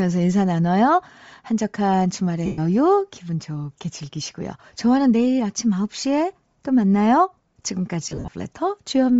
인사 나눠요. 한적한 주말의 여유 기분 좋게 즐기시고요. 좋아하는 내일 아침 9시에 또 만나요. 지금까지 러브레터